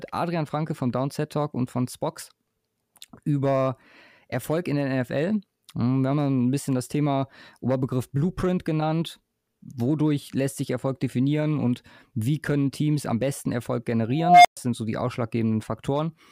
mit Adrian Franke vom Downset Talk und von Spox über Erfolg in der NFL. Hm, wir haben ein bisschen das Thema Oberbegriff Blueprint genannt. Wodurch lässt sich Erfolg definieren und wie können Teams am besten Erfolg generieren? Was sind so die ausschlaggebenden Faktoren?